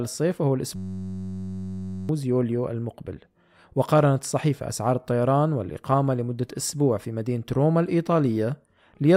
الصيف وهو الأسبوع تموز يوليو المقبل وقارنت الصحيفة أسعار الطيران والإقامة لمدة أسبوع في مدينة روما الإيطالية